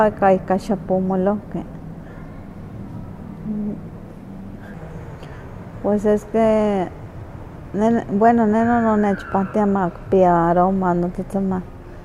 ika xapo molohki, pues es que ne bueno nono no nech pahtia pa kipia aroma notztotzomeh,